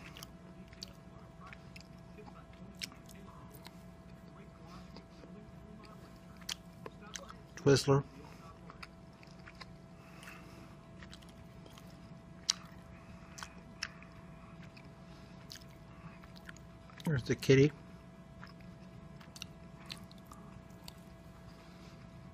Twizzler. There's the kitty.